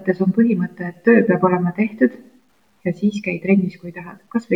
on põhimõte, et töö peab olema tehtud ja siis käi trennis, kui tahad, kasvõi